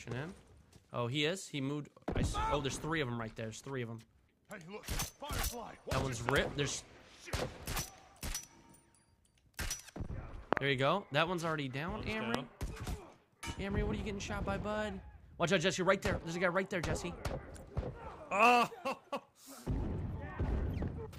in. Oh, he is. He moved. oh, there's three of them right there. There's three of them. Hey, look, firefly. that one's ripped. There's there you go. That one's already down, one's Amory. Down. Amory, what are you getting shot by, bud? Watch out, Jesse, right there. There's a guy right there, Jesse. Oh!